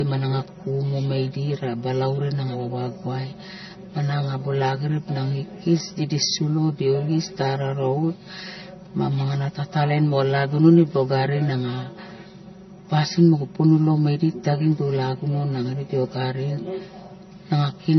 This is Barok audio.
idi dioxos di sulo ma mangan na kain talien moxa lagunon mibu ogarim miaing